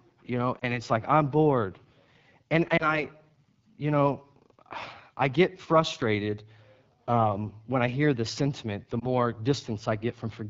You know, it's like, I'm bored. And, and I, you know, I get frustrated um, when I hear this sentiment, the more distance I get from